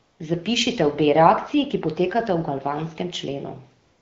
Zapišite obe reakciji, ki potekata v galvanskem členu.